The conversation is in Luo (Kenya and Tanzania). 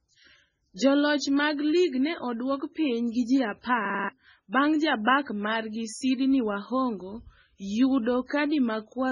Joloch mag lig ne oduok piny gi ji apar bang jabak margi Sydney Wahongo yudo kadi makwar